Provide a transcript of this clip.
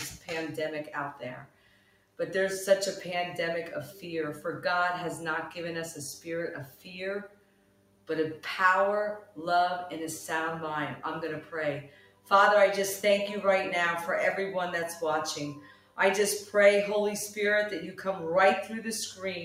this pandemic out there. But there's such a pandemic of fear, for God has not given us a spirit of fear, but a power, love, and a sound mind. I'm going to pray. Father, I just thank you right now for everyone that's watching. I just pray, Holy Spirit, that you come right through the screen